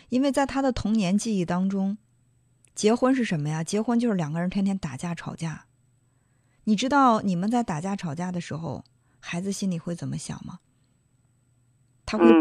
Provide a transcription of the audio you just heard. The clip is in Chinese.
因为在她的童年记忆当中，结婚是什么呀？结婚就是两个人天天打架吵架。你知道你们在打架吵架的时候，孩子心里会怎么想吗？他会